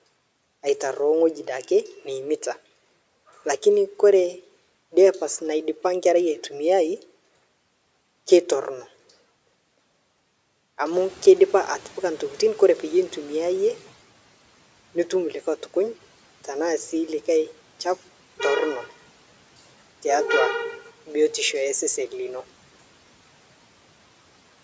aitaruo ewueji ake neyimita lakini ore diapers naidipa enkerai aitumia kitorrono amu kidipa atipika entokitin ore pee entumia eyie nitum likae chafu Torono tiatua biotisho osesen lino